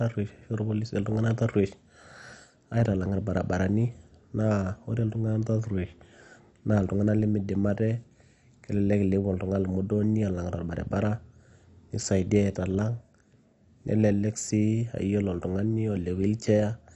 tarruoish, irpolisi iltung'anak tarruoish aitalang' irbarabarani, naa kore iltung'anak tarruoish naa iltung'anak lemidim ate. Kelelek inepu oltung'ani modooni elangita orbaribarabara nisaidia atailang' nelelek sii aaiyilo oltung'ani ole wheelchair